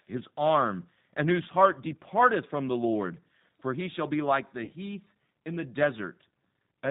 his arm, and whose heart departeth from the Lord, for he shall be like the heath in the desert, a